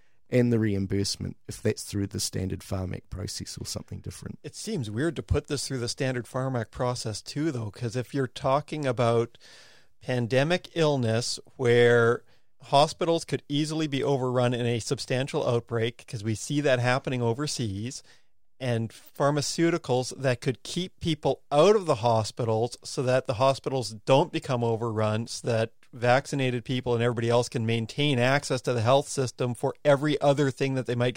and the reimbursement if that's through the standard Pharmac process or something different. It seems weird to put this through the standard Pharmac process too, though, because if you're talking about pandemic illness where hospitals could easily be overrun in a substantial outbreak, because we see that happening overseas, and pharmaceuticals that could keep people out of the hospitals so that the hospitals don't become overrun, so that vaccinated people and everybody else can maintain access to the health system for every other thing that they might